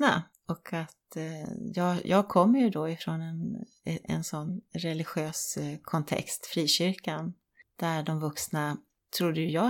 Och att eh, jag, jag kommer ju då ifrån en, en sån religiös eh, kontext, frikyrkan, där de vuxna trodde jag